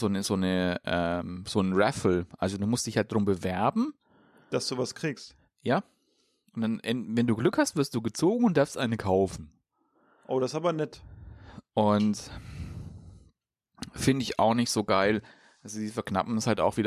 so eine, so eine, ähm, so ein Raffle. Also du musst dich halt drum bewerben. Dass du was kriegst. Ja. Und dann, wenn du Glück hast, wirst du gezogen und darfst eine kaufen. Oh, das ist aber nett. Und finde ich auch nicht so geil. Also sie verknappen es halt auch wieder